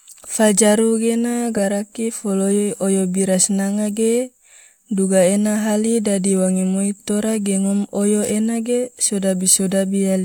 fajaru gena garaki foloi oyo bira sinanga ge, duga ena hali dadi wange moi tora ge ngom oyo ena ge sodabi sodabi yali.